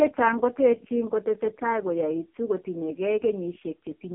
che terterchin ko tesetai koyaitu kotien gee kenysiek chetinye